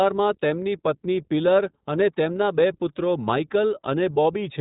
પરિવારમાં તેમની પત્ની પિલર અને તેમના બે પુત્રો માઈકલ અને બૉબી